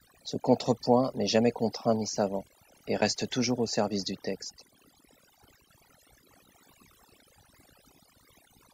Ce contrepoint n’est jamais contraint ni savant, et reste toujours au service du texte.